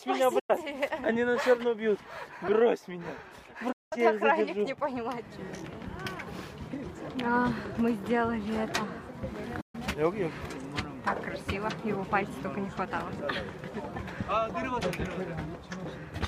Спасите. меня, брат. Они нас все равно убьют. Брось меня. Брось, Тот я задержу. не понимает. А, мы сделали это. Йог-йог так красиво. Его пальца только не хватало.